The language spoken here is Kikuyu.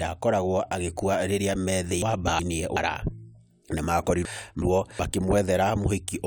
ndakoragwo agĩkua rĩrĩa me thĩiniĩ wa mbaara, nĩ makorirwo, makĩmwethera mũhiki